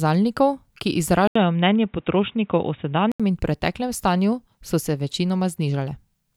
kazalnikov, ki izražajo mnenje potrošnikov o sedanjem in preteklem stanju, so se večinoma znižale.